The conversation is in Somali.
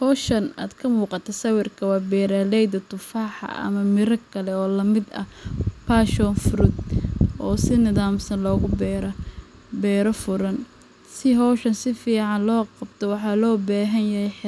hawshan aad ka muuqata sawirka waa beeraleyda tufaaxa ama miro kale oo la mid ah passion fruit oo si nidaamsan loogu beero, beero furan. Si hawshan si fiican loo qabto waxaa loo baahan yahay